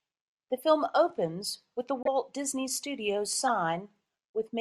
The film opens with the Walt Disney Studios sign with